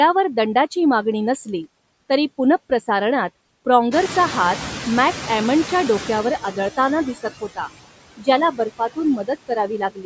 खेळावर दंडाची मागणी नसली तरी पुनःप्रसारणात प्रॉन्गरचा हात मॅकॲमंडच्या डोक्यावर आदळताना दिसत होता ज्याला बर्फातून मदत करावी लागली.